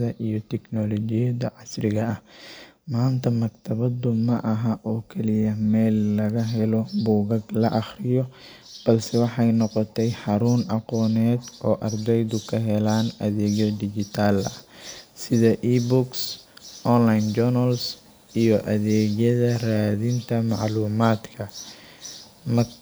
iyo teknologiyada casriga ah. Manta maktabaddu maaha oo Kali Mel lagahelo bukak la aqriyo balse waxay noqota xarun aqoned oo ardayda kahelan adeegya digital ah sidha e books, online journals iyo adeegyada radhinta maclumadka.